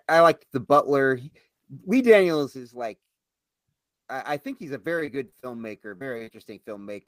I liked the Butler. Lee Daniels is like I think he's a very good filmmaker, very interesting filmmaker,